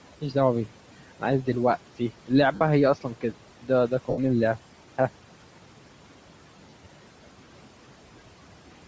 ماليش دعوه بيه انا عايز دلوقتي اللعبه هي اصلا كده ده ده قوانين اللعبه ها